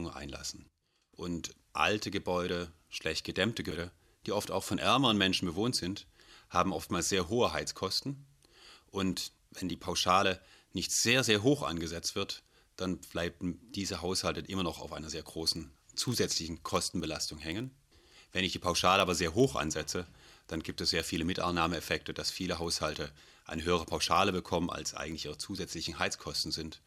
einlassen. Und alte Gebäude, schlecht gedämmte Gebäude, die oft auch von ärmeren Menschen bewohnt sind, haben oftmals sehr hohe Heizkosten. Und wenn die Pauschale nicht sehr, sehr hoch angesetzt wird, dann bleiben diese Haushalte immer noch auf einer sehr großen zusätzlichen Kostenbelastung hängen. Wenn ich die Pauschale aber sehr hoch ansetze, dann gibt es sehr viele Mitannahmeeffekte, dass viele Haushalte eine höhere Pauschale bekommen, als eigentlich ihre zusätzlichen Heizkosten sind.